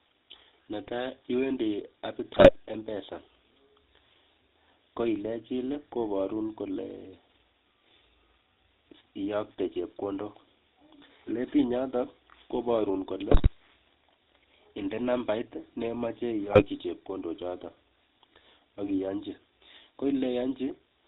,netaa iwendi apitab en M-pesa ko elejil koborun kole iyokte chepkondok eletiny yoton koborun kole indee nambait nemoche iyokji chepkondochoton ak iyonji ko eleyonji